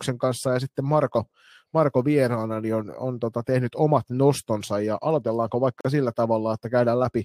kanssa ja sitten Marko, Marko vieraana niin on, on tota, tehnyt omat nostonsa, ja aloitellaanko vaikka sillä tavalla, että käydään läpi